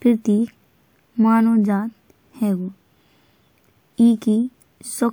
प्रतीक मानों जात हैंगो। एकी